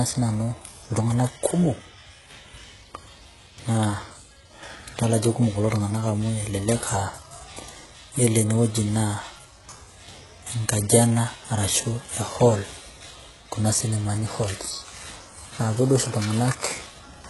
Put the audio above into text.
naa sinanu iltung'anak kumok, naa idol ajo kumok kulo tung'anak amu elelek ah yiolo enewueji naa enkaji ena arashu hall kuna sinemani halls, napuo duo oshi iltung'anak